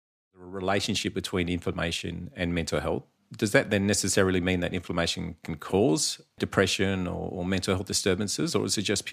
that there's a relationship between inflammation and mental health does that then necessarily mean that inflammation can cause depression or, or, mental health disturbances, or is it just